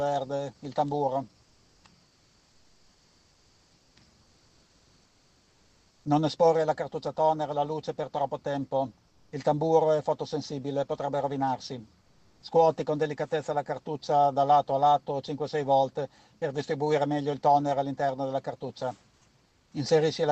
verde, il tamburo. Non esporre la cartuccia toner alla luce per troppo tempo. Il tamburo è fotosensibile, potrebbe rovinarsi. Scuoti con delicatezza la cartuccia da lato a lato 5-6 volte per distribuire meglio il toner all'interno della cartuccia. Inserisci la